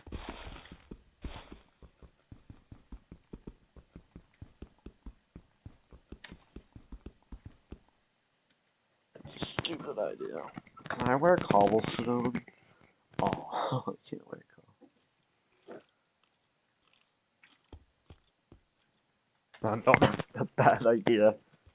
That's a stupid idea. Can I wear cobblestone? oh, I can't wait. No, no, that's a bad idea.